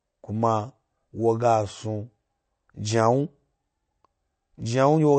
wo ga snu jnawnu, jnawnu ndye